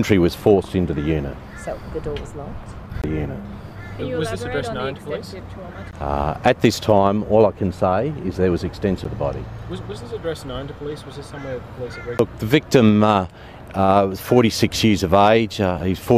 entry was forced into the unit. So the door was locked? the unit. Can you was this address on known the extensive trauma to Uh, at this time, all I can say is there was extensive the body. Was, was this address known to police? Was this somewhere police regularly Look, the victim uh, uh, was 46 years of age. Uh, he's